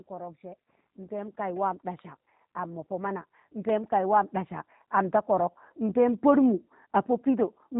korok se m pẹm kaị wam ɗasa, am mo pọ mana m pẹm kaị wam ɗasa am da kọrọk m pẹm pọdmụ, a pọ pịdọ